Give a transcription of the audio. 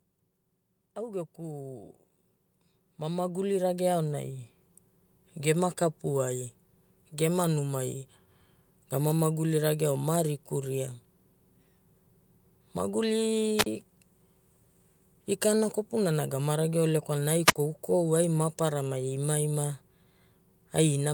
Au geku pa maguli rage aonai gema kapuai, gema numai gama maguli rageo ma ariku ria maguli ikana kopunana gama rageole kwalana ai koukou ai maparamai imaima ai